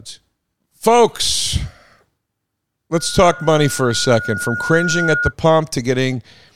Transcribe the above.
Folks, let's talk money for a second. From cringing at the pump to getting